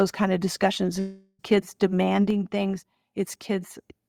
kind of discussions. kids demanding things, it's kids